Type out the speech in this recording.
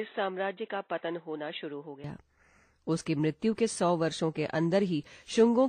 इस साम्राज्य का पतन होना शुरू हो गया उसकी मृत्यु के सौ वर्षों के अंदर ही शुंगों